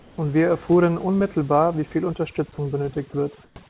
und wir erfuhren unmittelbar, wie viel Unterstützung benötigt wird.